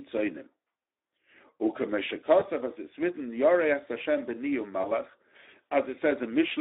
chitzonim. Ukemeshakasav, as it's written, Yoreas Hashem b'niyum malach, as it says in Mishle